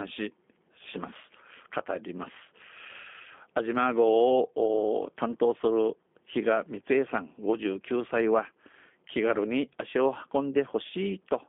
話します語ります安島号を担当する比嘉光恵さん59歳は気軽に足を運んでほしいと